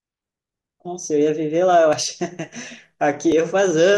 Nossa, eu ia viver lá, eu acho. Aqui eu faz anos